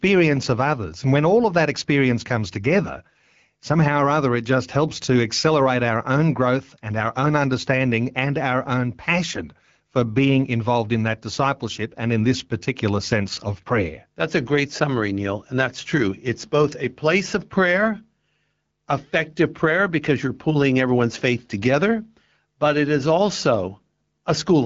experience of others. And when all of that experience comes together, somehow or other it just helps to accelerate our own growth and our own understanding and our own passion for being involved in that discipleship and in this particular sense of prayer. That's a great summary, Neil, and that's true. It's both a place of prayer, effective prayer, because you're pooling everyone's faith together, but it is also a school